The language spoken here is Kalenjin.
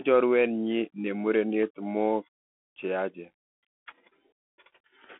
chorwenyi ne murenet mook che yaachen